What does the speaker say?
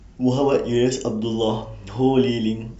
Mohamed Eunos Abdullah Ho Lee Ling